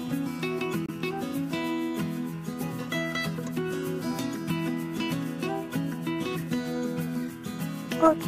構